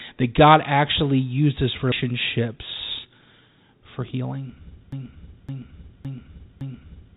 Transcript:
that God actually uses relationships for healing.